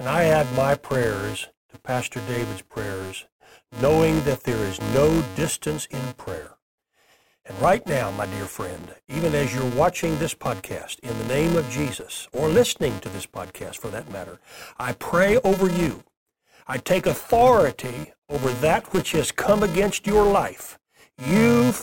And I add my prayers to Pastor David's prayers, knowing that there is no distance in prayer. And right now, my dear friend, even as you're watching this podcast in the name of Jesus, or listening to this podcast for that matter, I pray over you. I take authority over that which has come against your life. You